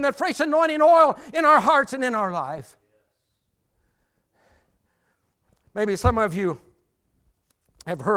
the fresh anointing oil in our hearts and in our life. Maybe some of you have heard